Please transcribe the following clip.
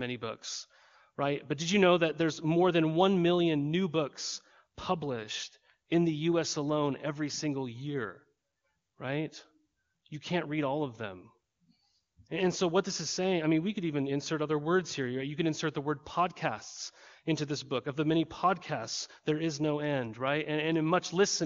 many books, right? But did you know that there's more than 1 million new books published in the US alone every single year, right? You can't read all of them. And so, what this is saying, I mean, we could even insert other words here. You can insert the word podcasts into this book. Of the many podcasts, there is no end, right? And, and in much listening